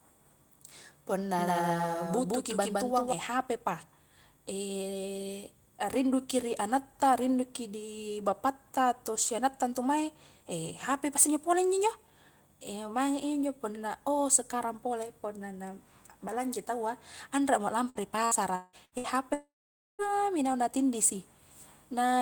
Punna butuhki bantuan hp pa, rinduki ri anatta rinduki di bapatta atau sianatta ntu mae, hp pa isse pole injo njo, maingi injo punna oh sekarang pole punna na abbalanjai taua anremo lampa ri pasara, eh hp-hp mami naung natindisi, nah